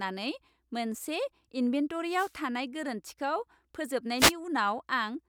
मोनसे इन्भेन्टरिआव थानाय गोरोन्थिखौ फोजोबनायनि उनाव आं